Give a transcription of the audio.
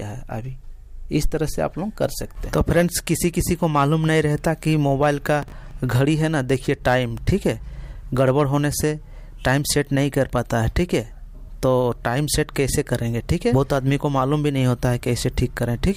है अभी इस तरह से आप लोग कर सकते हैं तो फ्रेंड्स किसी किसी को मालूम नहीं रहता कि मोबाइल का घड़ी है ना देखिए टाइम ठीक है गड़बड़ होने से टाइम सेट नहीं कर पाता है ठीक है तो टाइम सेट कैसे करेंगे ठीक है बहुत आदमी को मालूम भी नहीं होता है कैसे ठीक करें ठीक